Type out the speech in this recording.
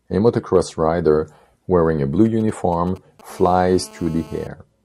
A motocross rider wearing a blue uniform flies through the air.